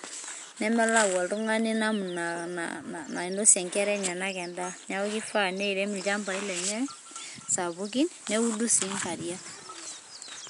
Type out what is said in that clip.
nemelau oltung`ani namna nainosie nkera enyenak endaa. Niaku kifaa niirem ilchambai lenye sapukin neudu sii nkariak.